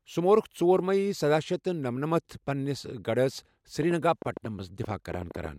سوٗ مورُکھ ژور مئی سداہ شیتھ تہٕ نمَنمَت پننِس گڑھس سرینگا پٹمَس دِفاع کران كران